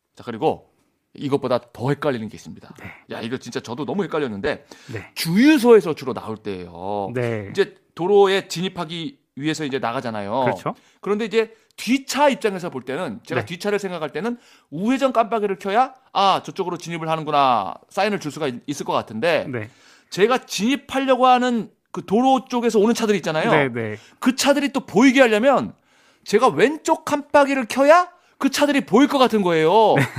자 그리고 이것보다 더 헷갈리는 게 있습니다. 네. 야 이거 진짜 저도 너무 헷갈렸는데 네. 주유소에서 주로 나올 때예요. 네. 이제 도로에 진입하기 위해서 이제 나가잖아요. 그렇죠. 그런데 이제 뒤차 입장에서 볼 때는 제가 네. 뒤차를 생각할 때는 우회전 깜빡이를 켜야 아 저쪽으로 진입을 하는구나 사인을 줄 수가 있을 것 같은데 네. 제가 진입하려고 하는 그 도로 쪽에서 오는 차들이 있잖아요. 네네. 네. 그 차들이 또 보이게 하려면 제가 왼쪽 깜빡이를 켜야 그 차들이 보일 것 같은 거예요. 네.